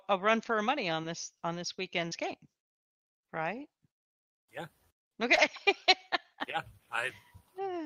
a run for her money on this on this weekend's game, right? Yeah. Okay. yeah, I.